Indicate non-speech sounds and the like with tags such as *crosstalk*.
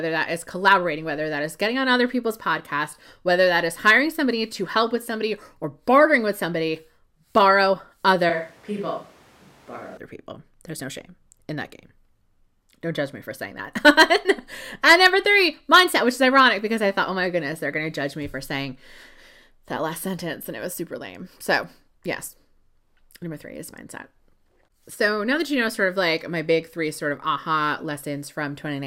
whether that is collaborating, whether that is getting on other people's podcasts, whether that is hiring somebody to help with somebody or bartering with somebody, borrow other people. Borrow other people. There's no shame in that game. Don't judge me for saying that. and *laughs* number three, mindset, which is ironic because I thought, oh my goodness, they're going to judge me for saying that last sentence and it was super lame. So, yes, number three is mindset so now that you know sort of like my big three sort of aha lessons from